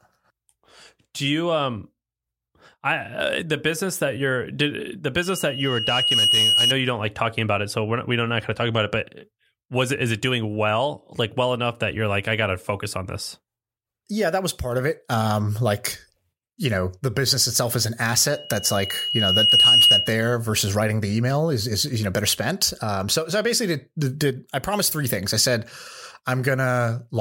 do you um I uh, the business that you're did, the business that you were documenting. I know you don't like talking about it, so we're not, we don't not going to talk about it. But was it is it doing well, like well enough that you're like I got to focus on this? Yeah, that was part of it. Um, like you know the business itself is an asset that's like you know that the time spent there versus writing the email is is you know better spent um, so so i basically did, did, did, i promised three things i said i'm gonna